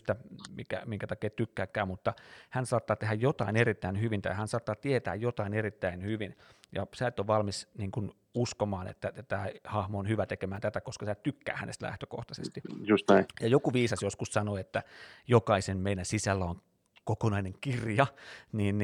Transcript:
mikä, minkä takia tykkääkään, mutta hän saattaa tehdä jotain erittäin hyvin tai hän saattaa tietää jotain erittäin hyvin. Ja sä et ole valmis niin kun, uskomaan, että, että tämä hahmo on hyvä tekemään tätä, koska sä tykkää hänestä lähtökohtaisesti. Just näin. Ja joku viisas joskus sanoi, että jokaisen meidän sisällä on kokonainen kirja, niin,